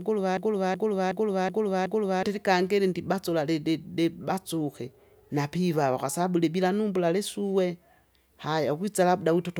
Nguluvalimile ligangili ndibatsula de- de- debatsuhe, na pivava kwasabu libila numbula lisuwe, haya uhwitsa labda